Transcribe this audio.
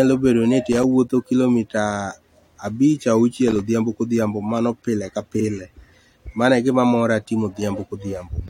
bedo ni eti awuotho kilomita abich auchiel odhiambo kodhiambo mano pile ka pile. Mano e gima mora timo odhiambo kodhiambo.